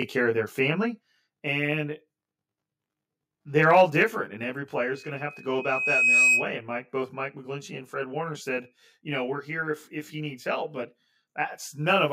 care of their family. And they're all different and every player is going to have to go about that in their own way and mike both mike mcglinchey and fred warner said you know we're here if if he needs help but that's none of